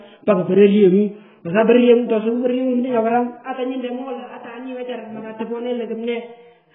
mpaka pororyengu kwasapu poronyenyunyi minyi nyokaram mwoghoy lo atani wechara mokan topone le kumne